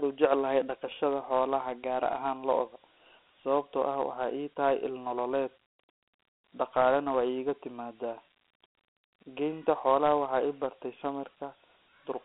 u jeclahay dhaqashada xoolaha gaar ahaan lo’da, sababtoo ah waxay ii tahay il nololeed, dhaqaalena way iiga timaadaa. Geynta xoolaha waxay i bartay samirka,